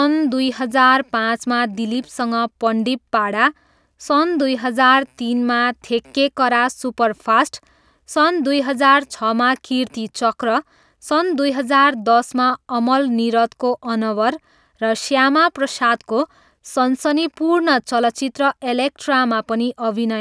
दुई हजार पाँचमा दिलिपसँग पन्डिप्पाडा, सन् दुई हजार तिनमा थेक्केकरा सुपरफास्ट, सन् दुई हजार छमा कीर्तिचक्र, सन् दुई हजार दसमा अमल निरदको अनवर र श्यामाप्रसादको सनसनीपूर्ण चलचित्र एलेक्ट्रामा पनि अभिनय